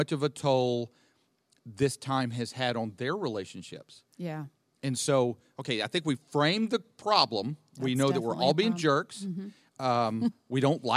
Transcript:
of a toll this time has had on their relationships yeah and so, okay, I think we framed the problem. That's we know that we're all being jerks. Mm-hmm. Um, we don't like